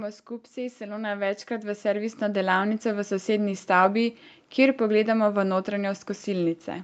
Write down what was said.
s kupci iz salona večkrat v servisno delavnico v sosednji stavbi, kjer pogledamo v notranjost kosilnice.